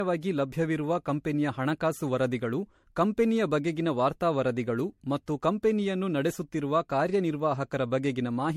ಲಭ್ಯವಿರುವ ಕಂಪನಿಯ ಹಣಕಾಸು ವರದಿಗಳು, ಕಂಪನಿಯ ಬಗೆಗಿನ ವಾರ್ತಾ ವರದಿಗಳು ಮತ್ತು ಕಂಪನಿಯನ್ನು ನಡೆಸುತ್ತಿರುವ ಕಾರ್ಯನಿರ್ವಾಹಕರ ಬಗೆಗಿನ